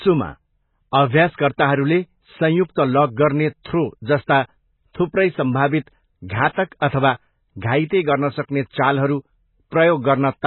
अभ्यासकर्ताहरूले संयुक्त लक गर्ने थ्रोजस्ता थुप्रै सम्भावित घातक अथवा घाइते गर्नसक्ने चालहरू प्रयोग गर्न